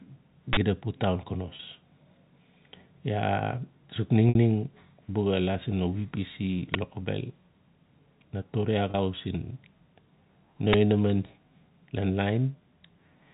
xida pu town konos. i aa suk ningning buxa la siin no vpc lokobel na tore axau sin no inaman ian line